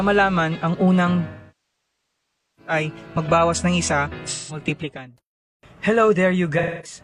malaman ang unang ay magbawas ng isa multiplicand. Hello there you